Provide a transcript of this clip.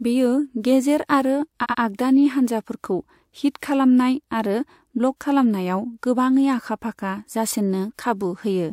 बेयो गेजेर आरो आग्दानि हानजाफोरखौ हिट खालामनाय आरो ब्लक खालामनायाव गोबाङै आखा फाखा जासिन्नो खाबु होयो।